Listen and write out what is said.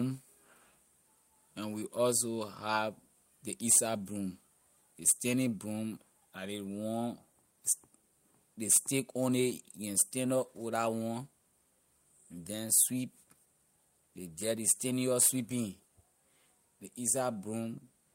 and we also have ley inside broom ley standing broom la ley one st- ley stick on it you can stand up with la one you then sweep ley dirt you standing up sweeping ley inside broom